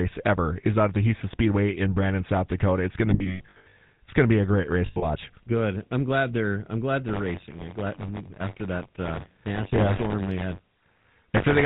race ever is out at the Huset's Speedway in Brandon, South Dakota. It's going to be it's going to be a great race to watch. Good. I'm glad they're I'm glad they're racing. I glad I'm after that uh, nasty yeah. storm they had. After they